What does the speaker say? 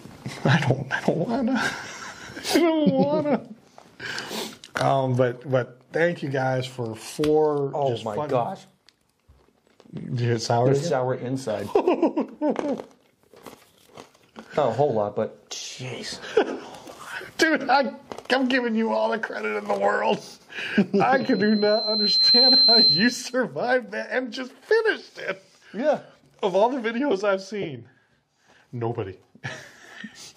I don't. I don't wanna. I don't wanna. um, but but thank you guys for four. Oh my gosh. Did you sour? It's sour inside. Not a whole lot, but jeez. Dude, I, I'm giving you all the credit in the world. I do not understand how you survived that and just finished it. Yeah. Of all the videos I've seen, nobody.